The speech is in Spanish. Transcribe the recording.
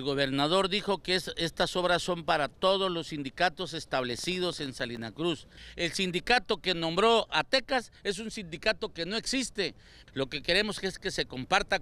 gobernador dijo que estas obras son para todos los sindicatos establecidos en Salina Cruz. El sindicato que nombró Atecas es un sindicato que no existe. Lo que queremos es que se comparta